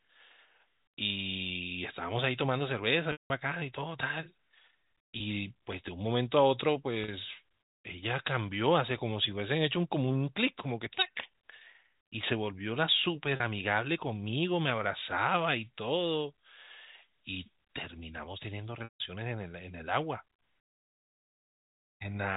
y estábamos ahí tomando cerveza, bacán y todo tal, y pues de un momento a otro, pues ella cambió, hace como si hubiesen hecho un, como un clic, como que ¡tac! y se volvió la súper amigable conmigo, me abrazaba y todo, y terminamos teniendo relaciones en el, en el agua, en la